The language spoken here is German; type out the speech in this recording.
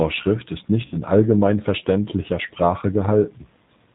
Dienstvorschrift ist nicht in allgemeinverständlicher Sprache gehalten.